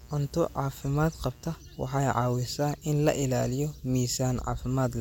Cunto caafimaad qabta waxay caawisaa in la ilaaliyo miisaan caafimaad